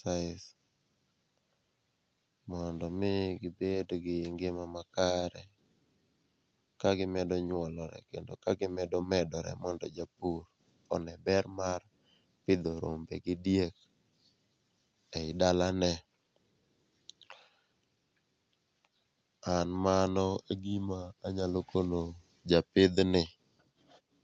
exercise mondo omi gibed gi ngima makare kagimedo nyuolore kendo ka gimedo medore mondo japur one ber mar pidho rombe gi diek ei dalane. An mano e gima anyalo kono japidhni.